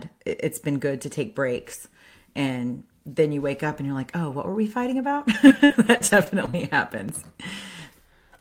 it's been good to take breaks. And then you wake up and you're like, oh, what were we fighting about? that definitely happens.